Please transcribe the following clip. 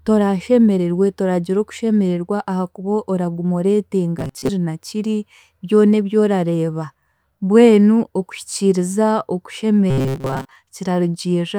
toraashemererwe toragire okushemererwa ahaakuba oraguma oreetenga kiri na kiri byona ebi orareeba mbwenu okuhikiiriza okushemererwa, kirarugiirira